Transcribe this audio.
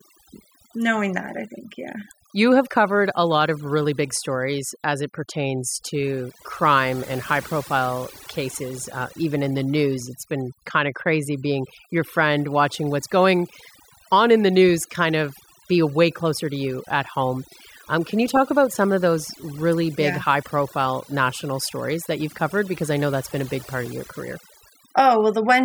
knowing that, I think, yeah. You have covered a lot of really big stories as it pertains to crime and high profile cases, uh, even in the news. It's been kind of crazy being your friend, watching what's going on in the news kind of be way closer to you at home. Um, can you talk about some of those really big, yeah. high profile national stories that you've covered? Because I know that's been a big part of your career. Oh, well, the